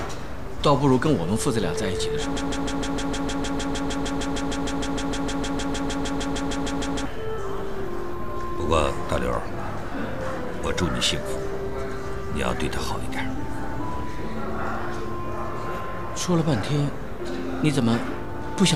倒不如跟我们父子俩在一起的时候不过大刘，我祝你幸福，你要对她好一点。说了半天，你怎么不想